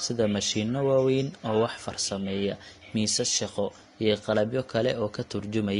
sida mashiinno waaweyn oo wax farsameeya, miisas shaqo, iyo qalabyo kale oo ka tarjumaya